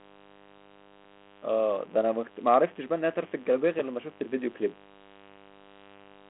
اه ده انا ما كنت- ما عرفتش بقى انها طار في الجلابيه غير لما شفت الفيديو كليب